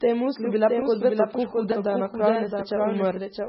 Kljub temu so bile poškodbe tako hude, da je na kraju nesreče umrl.